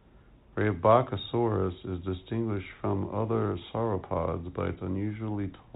"Rebbachisaurus" is distinguished from other sauropods by its unusually tall,